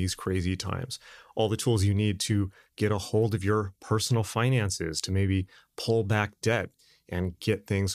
these crazy times. All the tools you need to get a hold of your personal finances, to maybe pull back debt and get things